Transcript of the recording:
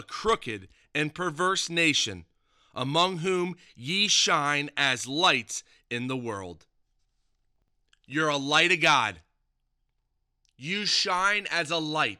crooked and perverse nation, among whom ye shine as lights in the world. You're a light of God. You shine as a light.